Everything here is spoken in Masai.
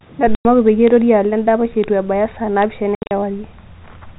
ntadamuaki peyie aitorio alo endapash eitu ebaya saa napishana enkewarie